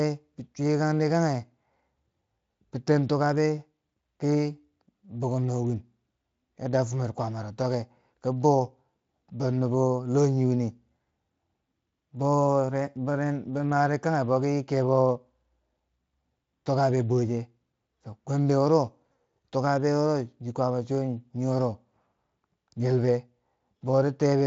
bi chwyekangde kangha biten tukabe ki biki no win, yadda bifumer kwaamaro tokke, ki boo bon nubo loyi winne, boo beren, bo mare kangha boki kebo tukabe boh ce, dumbo wuro tukabe wuro dii kwaama cho nii wuro boh be, bori tee